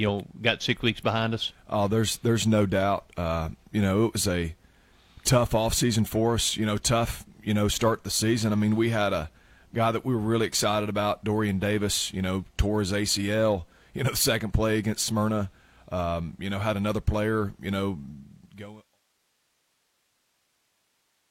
know got six weeks behind us. Oh, there's there's no doubt. Uh, you know, it was a tough off season for us. You know, tough. You know, start the season. I mean, we had a guy that we were really excited about, Dorian Davis, you know, tore his ACL, you know, the second play against Smyrna. Um, you know, had another player, you know, go off in an ambulance against East Nashville and,